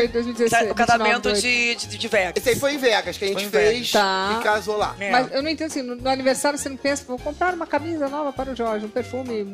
2016. O casamento de, de, de Vegas. Esse aí foi em Vegas, que a gente fez tá. e casou lá. É. Mas eu não entendo assim, no, no aniversário você não pensa, vou comprar uma camisa nova para o Jorge, um perfume.